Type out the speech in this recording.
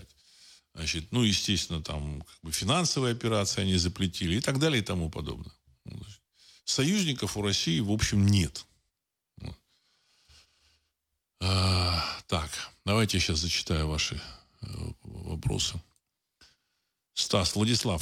Значит, ну, естественно, там как бы финансовые операции они заплетили и так далее и тому подобное. Ну, значит, союзников у России, в общем, нет. А, так, давайте я сейчас зачитаю ваши э, вопросы. Стас, Владислав,